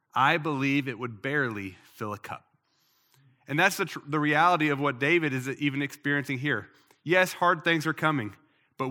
I believe it would barely fill a cup. And that's the, tr- the reality of what David is even experiencing here. Yes, hard things are coming, but